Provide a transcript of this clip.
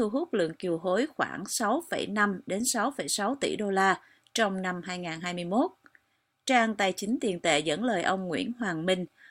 hút lượng kiều hối khoảng 6,5 đến 6,6 tỷ đô la trong năm 2021. Trang Tài chính tiền tệ dẫn lời ông Nguyễn Hoàng Minh,